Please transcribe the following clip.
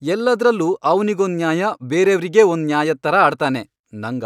ಎಲ್ಲದ್ರಲ್ಲೂ ಅವ್ನಿಗೊಂದ್ ನ್ಯಾಯ ಬೇರೇವ್ರಿಗೇ ಒಂದ್ ನ್ಯಾಯದ್ ಥರ ಆಡ್ತಾನೆ, ನಂಗ್